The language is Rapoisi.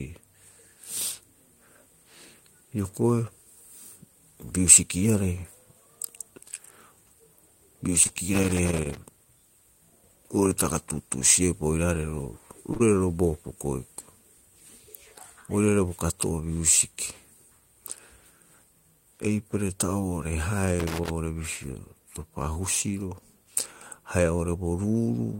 Hioko'i miusikiarei, miusikiarei roo'ore ta aga tuutuusi'eupa oiraarei roo, oru roira roo Boopu koikoi oiraarei bo kato'oo miusiki. Eipare ta oo'ore haaeu oo'ore bisio, topa husiro hai oo'ore bo ruuru'u.